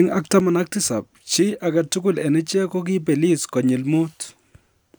2017, chi agetugul en ichek kogiibelis konyil mut.